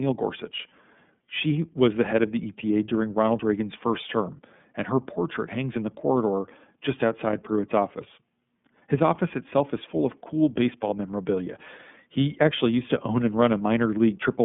Neil Gorsuch. She was the head of the EPA during Ronald Reagan's first term, and her portrait hangs in the corridor just outside Pruitt's office. His office itself is full of cool baseball memorabilia. He actually used to own and run a minor league AAA